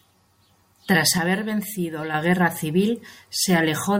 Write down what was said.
Tras haber vencido la Guerra Civil se alejó